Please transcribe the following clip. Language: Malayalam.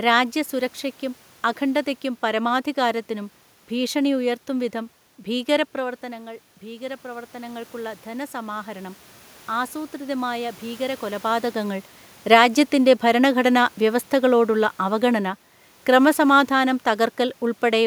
രാജ്യ സുരക്ഷയ്ക്കും അഖണ്ഡതയ്ക്കും പരമാധികാരത്തിനും ഭീഷണിയുയർത്തും വിധം, ഭീകരപ്രവർത്തനങ്ങൾ, ഭീകരപ്രവർത്തനങ്ങൾക്കുള്ള ധനസമാഹരണം, ആസൂത്രിതമായ ഭീകര കൊലപാതകങ്ങൾ, രാജ്യത്തിന്റെ ഭരണഘടനാ വ്യവസ്ഥകളോടുള്ള അവഗണന, ക്രമസമാധാനം തകർക്കൽ ഉൾപ്പെടെയുള്ള